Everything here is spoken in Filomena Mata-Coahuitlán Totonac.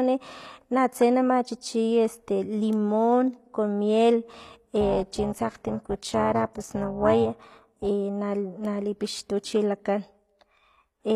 natse na machichiy este limon con miel chintsa akgtim cuchara pus na way y na- na li puxtuchilakan